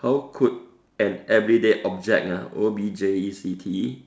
how could an everyday object ah O B J E C T